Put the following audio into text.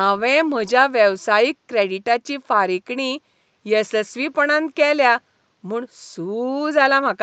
हांवें म्हज्या वेवसायीक क्रेडीटाची फारीकणी येसस्वीपणान केल्या म्हूण सू जालां म्हाका.